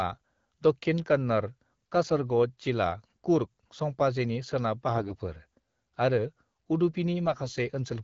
दक्षिण कन्नड़, कासरगोड जिला, कुर्ग (संपाजे) नि सोनाब बाहागोफोर, आरो उडुपीनि माखासे